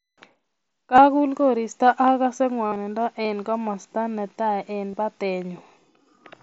Kagul koristo agase ngwanindo eng komosta netai eng batenyu